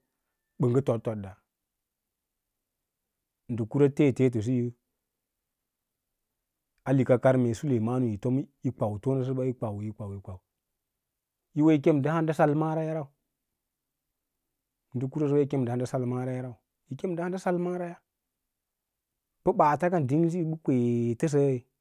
ɓə ngə toɗ toɗda nɗə kuran tetetosiyo a likankar mee suleimanu yi fom yi kwau tona səɓa yi kwau yi kwau yi kwau yi wo yi kem ndə handasal maraya rau, ndə kurasəwa yi kem ndə hauda sə maraya rau ndə handa sal maraya, pə ɓaata ka ding siyo ɓə kvetəsəi